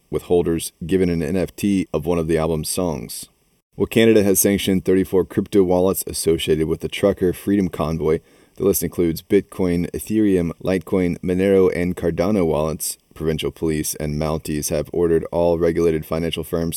with holders given an NFT of one of the album's songs. Well, Canada has sanctioned 34 crypto wallets associated with the trucker freedom convoy. The list includes Bitcoin, Ethereum, Litecoin, Monero, and Cardano wallets. Provincial police and Mounties have ordered all regulated financial firms